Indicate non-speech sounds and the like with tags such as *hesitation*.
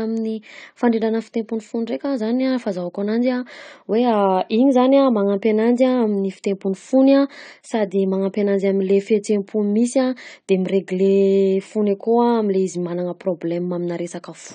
amin'ny fandrindrana fitempon'ny fo ndraika zany a fahazaoka ananjy a, hoe *hesitation* igny zany a magnampy ananjy a amin'ny fitempon'ny fony a sady magnampy ananjy am'le fihetsem-po misy de miregle fony akao a am'le izy magnana problema aminà resaka fo.